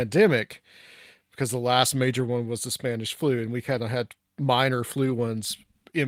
pandemic because the last major one was the Spanish flu, and we kind of had minor flu ones in